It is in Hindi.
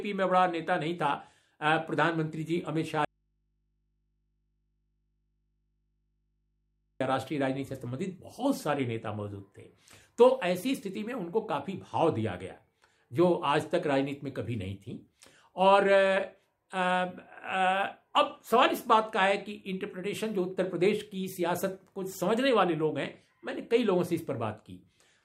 में बड़ा नेता नहीं था प्रधानमंत्री जी अमित शाह या राष्ट्रीय राजनीति से संबंधित बहुत सारे नेता मौजूद थे तो ऐसी स्थिति में उनको काफ़ी भाव दिया गया जो आज तक राजनीति में कभी नहीं थी और आ, आ, अब सवाल इस बात का है कि इंटरप्रिटेशन जो उत्तर प्रदेश की सियासत को समझने वाले लोग हैं मैंने कई लोगों से इस पर बात की